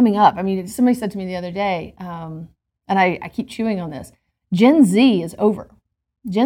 coming up, I mean, somebody said to me the other day, um, and I, I keep chewing on this Gen Z is over. Gen